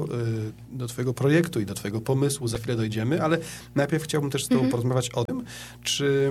do Twojego projektu i do Twojego pomysłu za chwilę dojdziemy, ale najpierw chciałbym też z Tobą mhm. porozmawiać o tym, czy.